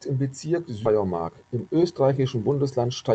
im Bezirk Südoststeiermark im österreichischen Bundesland